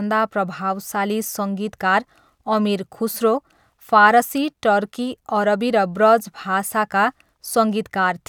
प्रभावशाली सङ्गीतकार अमीर खुसरो, फारसी, टर्की, अरबी र ब्रज भाषाका सङ्गीतकार